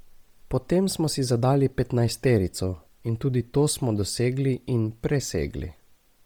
Potem smo si zadali petnajsterico in tudi to smo dosegli in presegli.